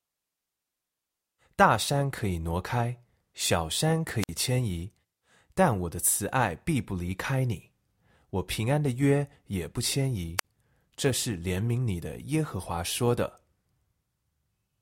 大山可以挪开，小山可以迁移，但我的慈爱必不离开你，我平安的约也不迁移。这是怜悯你的耶和华说的，